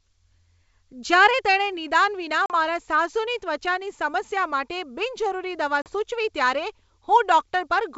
જ્યારે તેણે નિદાન વિના મારાં સાસુની ત્વચાની સમસ્યા માટે બિનજરૂરી દવા સૂચવી ત્યારે, હું ડૉક્ટર પર